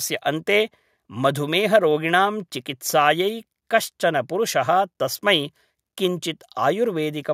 अन्ते मधुमेहरोगिणां चिकित्सायै कश्चन पुरुषः तस्मै किञ्चित् आयुर्वेदिकं